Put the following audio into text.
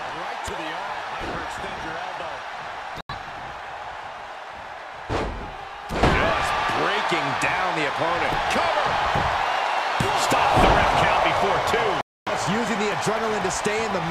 down the opponent. Cover! Stop the ref count before two. Just using the adrenaline to stay in the